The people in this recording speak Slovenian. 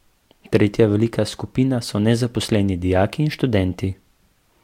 Tretja velika skupina so nezaposleni dijaki in študenti.